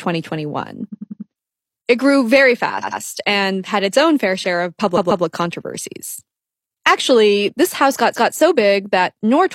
2021. It grew very fast and had its own fair share of public controversies. Actually, this house got so big that Nor